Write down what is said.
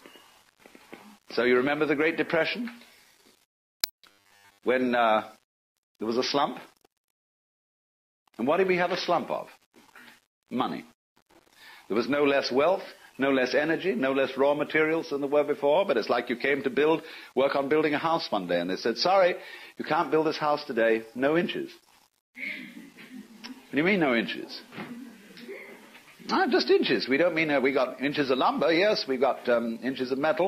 So you remember the Great Depression? When uh, there was a slump? And what did we have a slump of? Money. There was no less wealth, no less energy, no less raw materials than there were before, but it's like you came to build, work on building a house one day and they said, sorry, you can't build this house today, no inches. What do you mean no inches? No, just inches. We don't mean uh, we got inches of lumber. Yes, we've got um, inches of metal.